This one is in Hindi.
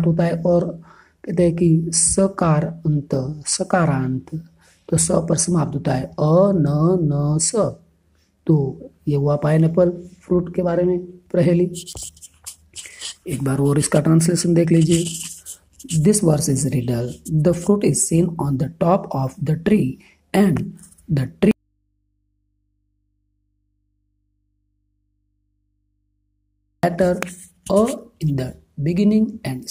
होता है और कहते हैं कि सकार अंत सकारांत तो स पर समाप्त होता है अ न न स तो ये हुआ पाइनएप्पल फ्रूट के बारे में पहेली एक बार और इसका ट्रांसलेशन देख लीजिए this verse is riddle the fruit is seen on the top of the tree and The tree letter A in the beginning and